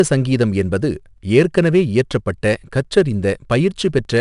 சங்கீதம் என்பது ஏற்கனவே இயற்றப்பட்ட, கற்றறிந்த, பயிற்சி பெற்ற